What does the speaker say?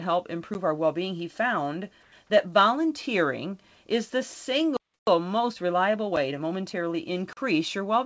help improve our well being, he found that volunteering is the single most reliable way to momentarily increase your well